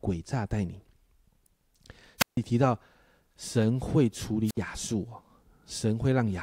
诡诈待你。里提到神会处理雅树。神会让雅